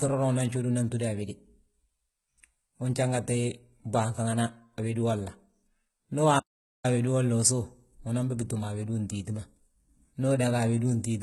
doroŋ unan jód unan túd a wéde. Unjangati, bwaŋaŧina a wédi wolla ndu uwaŋaŧiti a wédi wolla usów, unan wi bitúm a wédi untíit ma. Ndu udaga a wédi untíiti